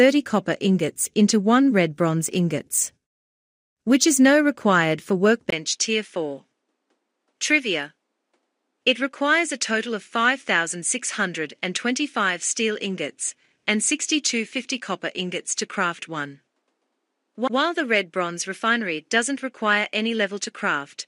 30 copper ingots into 1 red bronze ingots, which is no required for workbench tier 4. Trivia it requires a total of 5,625 steel ingots and 6,250 copper ingots to craft one. While the red bronze refinery doesn't require any level to craft,